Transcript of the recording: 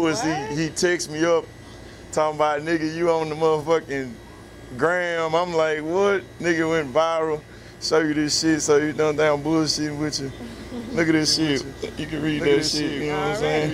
He, he texts me up talking about, nigga, you on the motherfucking gram. I'm like, what? Nigga went viral. Show you this shit so you done down bullshitting with you. Look at this shit. You can read that shit, you know what I'm saying?